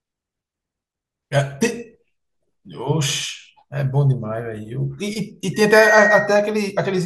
É, tem- Oxe, é bom demais, velho. E, e- e tem até, a- até aquele, aqueles